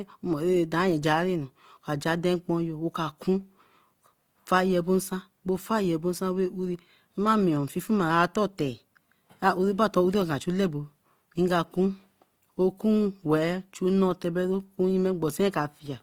da yen jairi oka jar adenpoor, oka kun fire bosen ra ouri maye ra mi oo ra toteh a ouri batton, oka chu lebo ngakun, weeh kun wee chu nnoo tebelu ebonseye ka yie